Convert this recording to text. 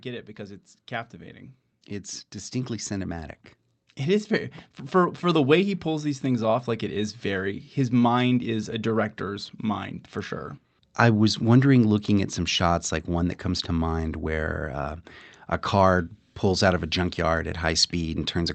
it because it's captivating. It's distinctly cinematic. It is very for for the way he pulls these things off. Like it is very his mind is a director's mind for sure. I was wondering, looking at some shots, like one that comes to mind where uh, a car pulls out of a junkyard at high speed and turns a